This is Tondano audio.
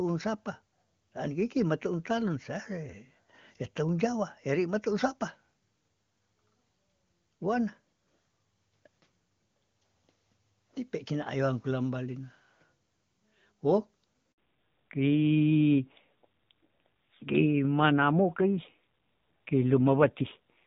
ensapa ankiki meteu talun sea he ehteun jawa heri meteu sapa wana tipe kina ayoang kulang balena woh kei- kei manamou kei- kei lumeweti.